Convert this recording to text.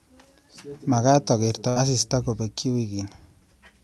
Magaat agerte asista kobeki wiikini